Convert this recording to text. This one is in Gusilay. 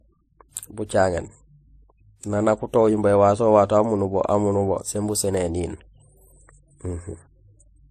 bucaŋéén nang nak utogooñ bo éwato wato aw umu nubo, aw umu nubo sin buséni éniin